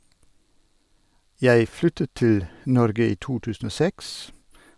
Jeg flyttet til Norge i to tusen og seks,